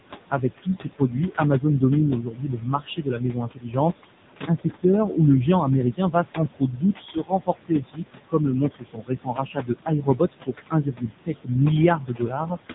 Avec tous ces produits, Amazon domine aujourd'hui le marché de la maison intelligente, un secteur où le géant américain va sans trop de doute se renforcer aussi, comme le montre son récent rachat de iRobot pour 1,7 milliard de dollars.